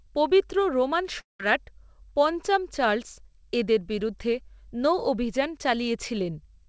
পবিত্র রোমান সম্রাট পঞ্চাম চার্লস এদের বিরুদ্ধে নৌঅভিযান চালিয়েছিলেন।